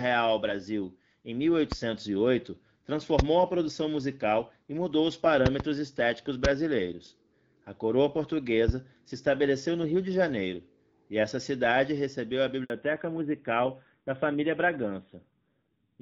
real ao Brasil em 1808 transformou a produção musical e mudou os parâmetros estéticos brasileiros. A coroa portuguesa se estabeleceu no Rio de Janeiro e essa cidade recebeu a Biblioteca Musical da família Bragança,